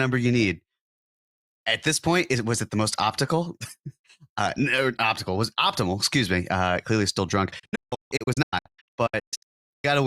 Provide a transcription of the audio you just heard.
number you need. At this point, is was it the most optical? uh, no, optical was optimal. Excuse me. Uh, clearly still drunk. No, it was not. But you got to